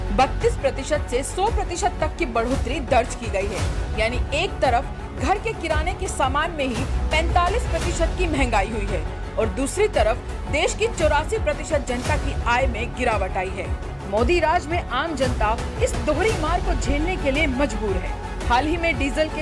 32 प्रतिशत से 100 प्रतिशत तक की बढ़ोतरी दर्ज की गई है यानी एक तरफ घर के किराने के सामान में ही 45 प्रतिशत की महंगाई हुई है और दूसरी तरफ देश की चौरासी प्रतिशत जनता की आय में गिरावट आई है मोदी राज में आम जनता इस दोहरी मार को झेलने के लिए मजबूर है हाल ही में डीजल के